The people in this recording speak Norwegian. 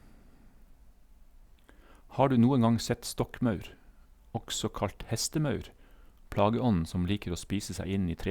Har du noen gang sett stokkmaur, også kalt hestemaur, plageånden som liker å spise seg inn i